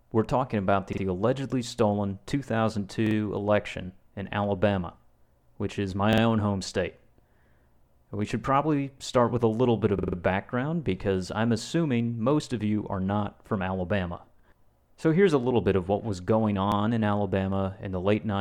we're talking about the allegedly stolen 2002 election in Alabama, which is my own home state. We should probably start with a little bit of background because I'm assuming most of you are not from Alabama. So here's a little bit of what was going on in Alabama in the late